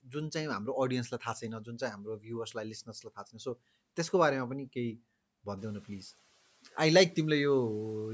जुन चाहिँ हाम्रो अडियन्सलाई थाहा छैन जुन चाहिँ हाम्रो भ्युवर्सलाई लिसनर्सलाई थाहा छैन सो त्यसको बारेमा पनि केही भनिदेऊ न प्लिज आई लाइक तिमीले यो